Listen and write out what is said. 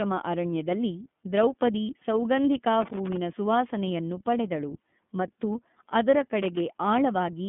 ಅರಣ್ಯದಲ್ಲಿ, ದ್ರೌಪದಿ ಸೌಗಾಂಧಿಕಾ ಹೂವಿನ ಸುವಾಸನೆಯನ್ನು ಪಡೆದಳು ಮತ್ತು ಅದರ ಕಡೆಗೆ ಆಳವಾಗಿ